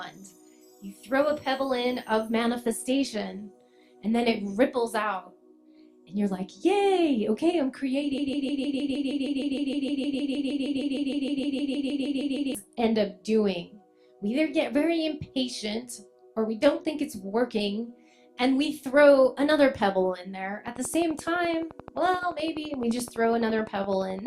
you throw a pebble in of manifestation, and then it ripples out. And you're like, yay, okay, I'm creating. end up doing? We either get very impatient or we don't think it's working and we throw another pebble in there at the same time. Well, maybe, we just throw another pebble in.